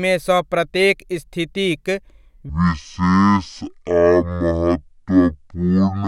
एहिमेसँ प्रत्येक स्थितिक विशेष आ महत्वपूर्ण